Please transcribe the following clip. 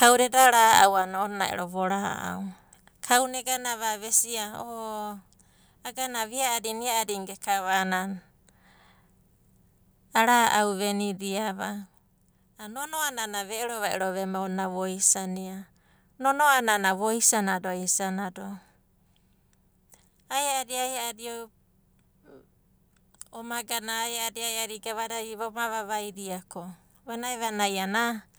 kauda eda ra'au a'ana onina ero vo ra'au. Kauna eganava vesia o aganova ia'adina ia'adina gekava a'anana a ra'au venidia a'ana nonoanana ve'ero vemai voisania, nonoa nana voisana do isana do. Ae'adi ae'adi ko, omagana ae'adi ae'adi oma vavaidia ko vanai vanai a'ana.